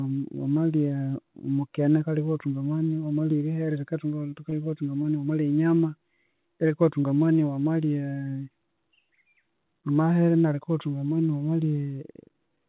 wama wmalya omukene akaleka iwathunga amani, wamalya erihere rikathunga rikaleka iwathunga amani, wamalya enyama yikaleka iwathunga amani, wamalya emahere akanaleka iwathunga amani, wamalya